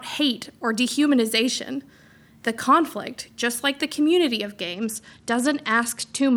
hate or dehumanization. The conflict, just like the community of games, doesn't ask too